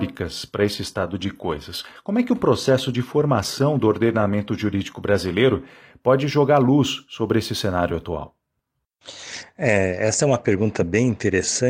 para esse estado de coisas. Como é que o processo de formação do ordenamento jurídico brasileiro pode jogar luz sobre esse cenário atual? É, essa é uma pergunta bem interessante